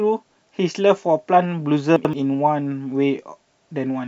grew his love for plant blossomed in one way than